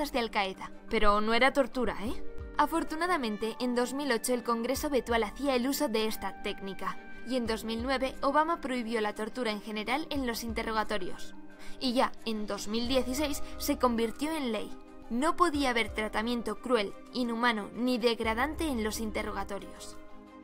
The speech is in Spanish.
de Al Qaeda. Pero no era tortura, ¿eh? Afortunadamente, en 2008 el Congreso vetó hacía el uso de esta técnica, y en 2009 Obama prohibió la tortura en general en los interrogatorios. Y ya en 2016 se convirtió en ley. No podía haber tratamiento cruel, inhumano ni degradante en los interrogatorios